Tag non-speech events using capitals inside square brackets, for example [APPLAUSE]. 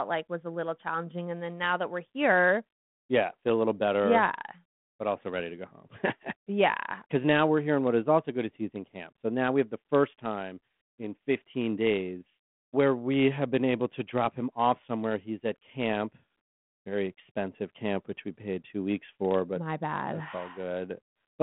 like was a little challenging, and then now that we're here, yeah, feel a little better. Yeah, but also ready to go home. [LAUGHS] yeah. Because now we're here in what is also good is he's in camp. So now we have the first time in 15 days where we have been able to drop him off somewhere. He's at camp, very expensive camp, which we paid two weeks for, but my bad. That's all good. But